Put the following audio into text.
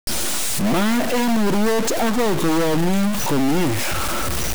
Maa eng urweet agoi koyomyo komye